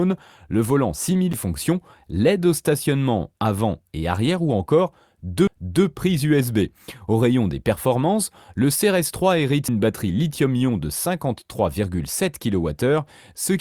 le volant simili-cuir multifonction, l'aide au stationnement avant et arrière ou encore deux prises USB. Au rayon des performances, le CRS3 hérite d'une batterie lithium-ion de 53,7 kWh, ce